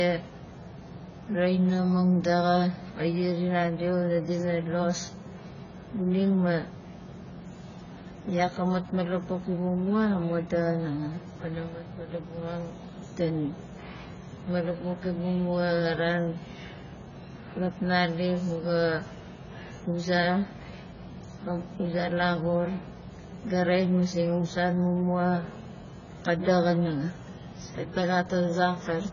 ze- ra inaxamang daxa kait zi zinandi wana dina los xuning ma, yak a matmalabuk imumua mo daxa hanga pana matmalabuxang taning matmalabuk imumua a ran ga fnalik ma ga uza ga uza laxur ga rain masing a musan mumua ka daxa nanga kait na gat a zan kait